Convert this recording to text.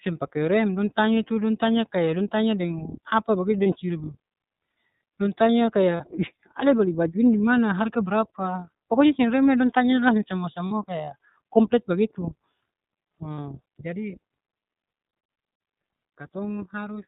seng pake rem. Dong tanya tu dong tanya kaya dong tanya deng apa bagitu, deng sribu dong tanya kaya ish ale bali baju ini dimana? Harga barapa? Pokonya seng ada rem lai dong tanya langsung samua-samua kaya komplit bagitu. jadi katong harus